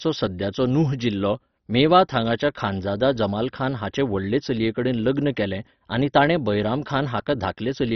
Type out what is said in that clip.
सद्याचो नुह जिल्लो, मेवात हांगाच्या खांजादा जमालखान हाचे व्हडले चलयेकडेन लग्न केलें आनी ताणें बैरामखान हाका धाकले